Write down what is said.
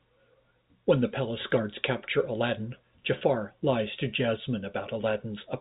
When the palace guards capture Aladdin, Jafar lies to Jasmine about Aladdin's